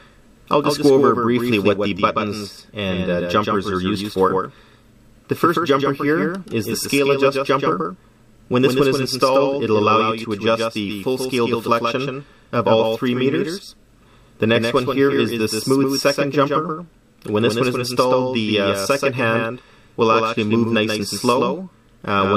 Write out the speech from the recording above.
I'll just go over briefly what the buttons and uh, jumpers are used for. The first jumper here is the scale adjust jumper. When this one is installed, it'll allow you to adjust the full-scale deflection of all 3 meters. The next one here is the smooth second jumper. When this one is installed, the uh, second hand will actually move nice and slow. Uh,